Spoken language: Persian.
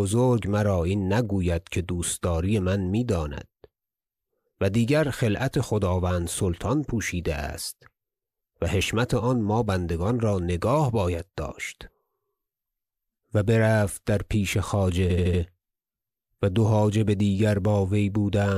بزرگ مرا این نگوید که دوستداری من میداند و دیگر خلعت خداوند سلطان پوشیده است و حشمت آن ما بندگان را نگاه باید داشت و برفت در پیش خاجه و دو به دیگر با وی بودند